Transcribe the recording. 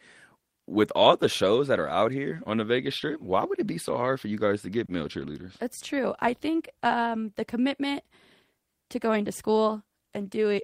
with all the shows that are out here on the Vegas Strip, why would it be so hard for you guys to get male cheerleaders? That's true. I think um, the commitment to going to school and doing